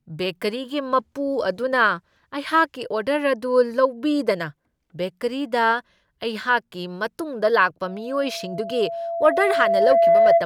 ꯕꯦꯀꯔꯤꯒꯤ ꯃꯄꯨ ꯑꯗꯨꯅ ꯑꯩꯍꯥꯛꯀꯤ ꯑꯣꯗꯔ ꯑꯗꯨ ꯂꯧꯕꯤꯗꯅ ꯕꯦꯀꯔꯤꯗ ꯑꯩꯍꯥꯛꯀꯤ ꯃꯇꯨꯡꯗ ꯂꯥꯛꯄ ꯃꯤꯑꯣꯏꯁꯤꯡꯗꯨꯒꯤ ꯑꯣꯗꯔ ꯍꯥꯟꯅ ꯂꯧꯈꯤꯕ